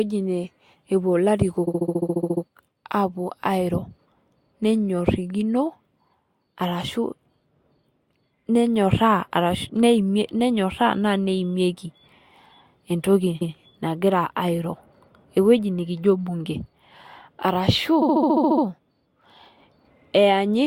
eweji napuo ilarikook apuo airo nenyerikino arashu nenyoraa naa neimieki entoki nagira airo. Eweji nikijo bunge arashu eyaanyi